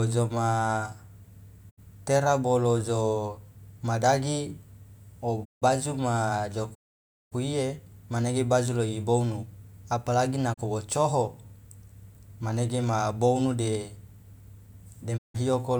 joma tera bolo jo madagi obaju ma joku iya manege baju lo ibounu apalagi nako wo coho manege ma bounu de de hioko